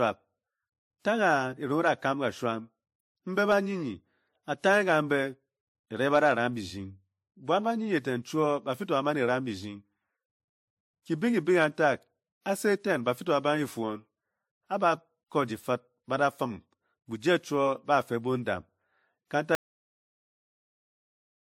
tenghe erenghe o-da kam kashuam, mmbe ba nyinyin, tenghe kambe erenghe ba da ram birding, buan ba nyinying e-tem oho o ba fi to ba man e-ram birding, kibe kibe kantag, ase e-fen ba fi to ba banghe e-fuon, a-ba kor dyifed ba da fuum, bu-je cho o ba fe bandam, kantag